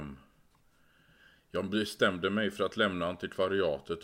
Jag bestämde mig för att lämna antikvariatet